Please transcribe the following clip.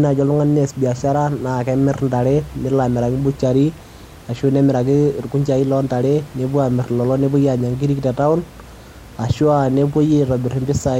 nai oltungani neas biashara naakemirr ntare neloamiraki  butchery ashu nemiraki ilkunjai loontare nepuo amirr lelo nepuoi aanya nkiri te taun ashuu [aa] nepuoi aitobirr impisai